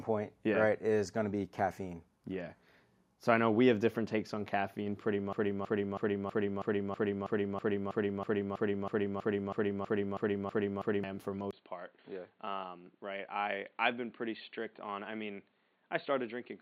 yeah. point, yeah. right, is going to be caffeine. Yeah. So I know we have different takes on caffeine, pretty much. am for most part. Yeah. Um, right. I I've been pretty strict on. I mean, I started drinking